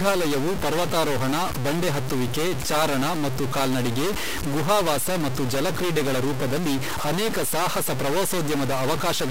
ಮೇಘಾಲಯವು ಪರ್ವತಾರೋಹಣ, ಬಂಡೆ ಹತ್ತುವಿಕೆ, ಚಾರಣ ಮತ್ತು ಕಾಲ್ನಡಿಗೆ, ಗುಹಾವಾಸ ಮತ್ತು ಜಲಕ್ರೀಡೆಗಳ ರೂಪದಲ್ಲಿ ಅನೇಕ ಸಾಹಸ ಪ್ರವಾಸೋದ್ಯಮದ ಅವಕಾಶಗಳನ್ನು